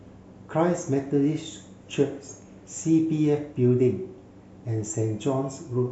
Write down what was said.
Christ Methodist Churchs C P F Building and Saint John's Road